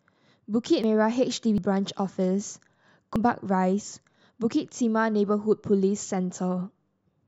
Bukit Merah H D B Branch Office Gombak Rise Bukit Timah Neighbourhood Police Centre